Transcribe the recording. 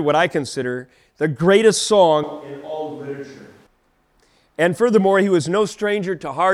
what I consider the greatest song in all of literature. And furthermore, he was no stranger to